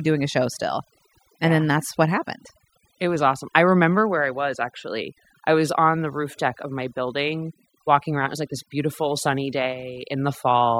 doing a show still. And yeah. then that's what happened. It was awesome. I remember where I was actually. I was on the roof deck of my building walking around. It was like this beautiful sunny day in the fall.